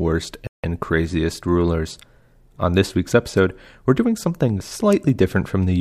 worst, and craziest rulers. On this week's episode, we're doing something slightly different from the